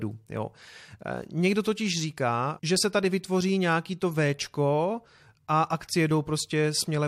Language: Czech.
Jo. Eh, někdo totiž říká, že se tady vytvoří nějaký to Včko, a akcie jdou prostě směle